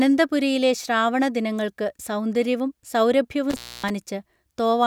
അനന്തപുരിയിലെ ശ്രാവണ ദിനങ്ങൾക്ക് സൗന്ദര്യവും സൗരഭ്യവും സമ്മാനിച്ച്